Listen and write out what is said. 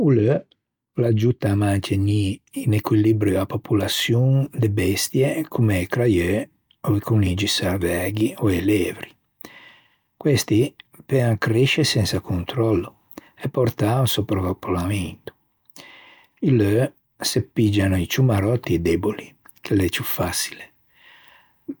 O leu o l'aggiutta à mantegnî in equilibrio a popolaçion de bestie comme i craieu ò i coniggi sarvæghi ò e levre. Questi peuan cresce sensa contròllo e portâ un sovrapopolamento. I leu se piggian i ciù maròtti e deboli che l'é ciù façile